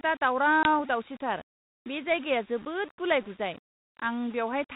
दावराव दावसिथार, बे जायगाया जोबोद गुलाइ गुजाइ, आं बेवहाय